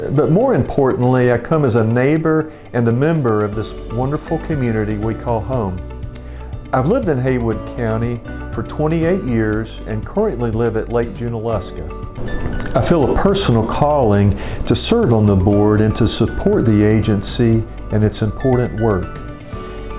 but more importantly, I come as a neighbor and a member of this wonderful community we call home. I've lived in Haywood County for 28 years and currently live at Lake Junaluska. I feel a personal calling to serve on the board and to support the agency and its important work.